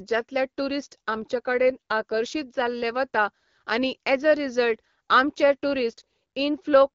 राज्यांतले टूरिस्ट आमचे कडेन आकर्शीत जाल्ले वता आनी एज अ रिजल्ट आमचे टूरिस्ट इनफ्लो